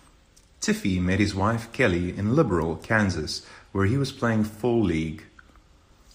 Tiffee met his wife, Kelli, in Liberal, Kansas where he was playing fall league.